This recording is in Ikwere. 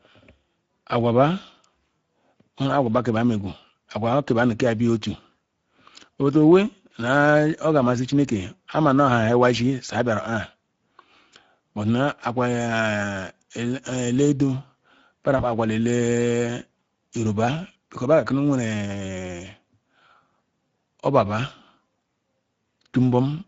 agwa bah owere agwabah keba megu agnuba ni agwa ke ideh bula-otu odoweh ogamasi chineke ayi mah nu-iwai shi ayi biara-ah but ni agwa ele edu yoruba because bah na karni nwore bsh oba bah otu nbom